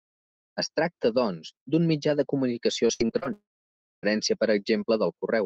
Es tracta, doncs, d'un mitjà de comunicació sincrònic, diferència, per exemple, del correu.